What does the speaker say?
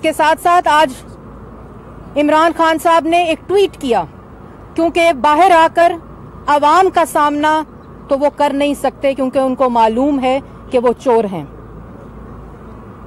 کے ساتھ ساتھ آج عمران خان صاحب نے ایک ٹویٹ کیا کیونکہ باہر آ کر عوام کا سامنا تو وہ کر نہیں سکتے کیونکہ ان کو معلوم ہے کہ وہ چور ہیں